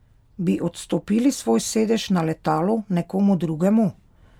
Bi odstopili svoj sedež na letalu nekomu drugemu?